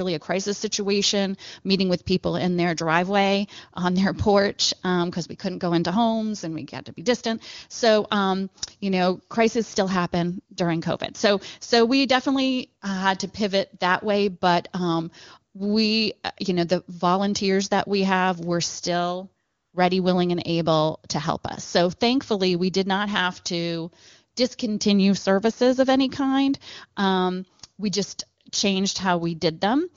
really a crisis situation, meeting with people in their driveway, on their porch, because um, we couldn't go into homes and we had to be distant. So, um, you know, crises still happen during COVID. So, so we definitely uh, had to pivot that way. But um, we, uh, you know, the volunteers that we have were still ready, willing, and able to help us. So thankfully, we did not have to discontinue services of any kind. Um, we just changed how we did them.